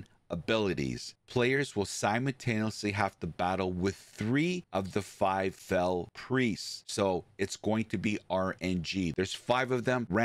abilities players will simultaneously have to battle with three of the five fell priests. So it's going to be RNG. There's five of them.